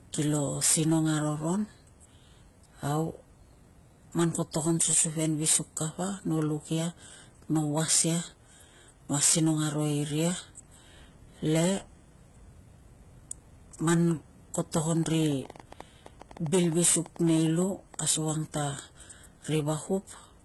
kilo sinong aroron. Au man ko togon susupen visuk kapa, no luk ia no was ia, go asinong aro iria, le man ko togon ri bil visuk nei lu asukang ta ri vakup,